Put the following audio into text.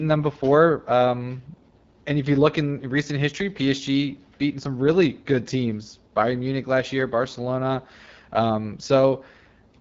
them before. Um, and if you look in recent history, PSG beaten some really good teams: Bayern Munich last year, Barcelona. Um, so